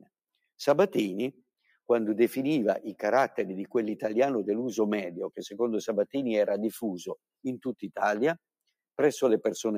Sabatini quando definiva i caratteri di quell'italiano dell'uso medio, che secondo Sabatini era diffuso in tutta Italia, presso le persone